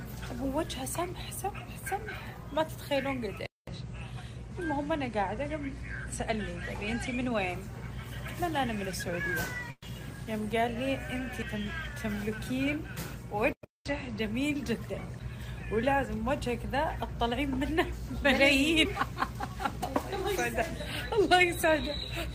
هو وجهه سمح سمح سمح ما تتخيلون قد إيش المهم أنا قاعدة قام سألني قال لي أنت من وين؟ قلت له أنا من السعودية يوم قال لي أنت تملكين وجه جميل جدا ولازم وجهك ذا تطلعين منه ملايين الله يسعدك